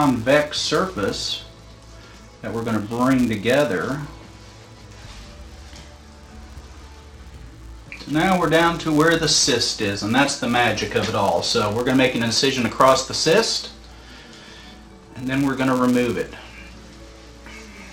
convex surface that we're going to bring together Now we're down to where the cyst is, and that's the magic of it all. So we're going to make an incision across the cyst, and then we're going to remove it.